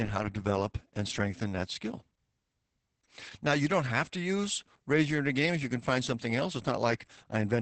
in how to develop and strengthen that skill. Now, you don't have to use Raise Your Inner Game if you can find something else. It's not like I invented